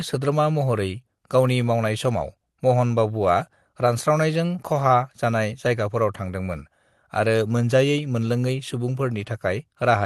सोद्रोमा महरै गावनि मावनाय समाव, महन बाबुआ रानस्रावनायजों खहा जानाय जायगाफोराव थांदोंमोन आरो मोनजायै मोनलोङै सुबुंफोरनि थाखाय राहा